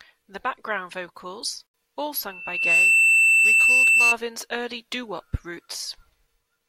The background vocals, all sung by Gaye, recalled Marvin's early doo-wop roots.